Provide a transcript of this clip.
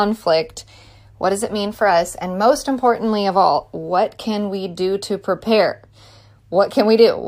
conflict. What does it mean for us? And most importantly of all, what can we do to prepare? What can we do? What